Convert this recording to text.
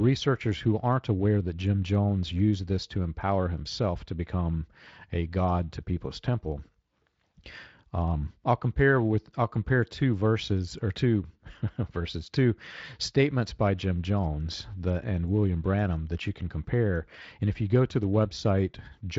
researchers who aren't aware that Jim Jones used this to empower himself to become a god to People's Temple. Um, I'll compare with I'll compare two verses or two verses two statements by Jim Jones the and William Branham that you can compare. And if you go to the website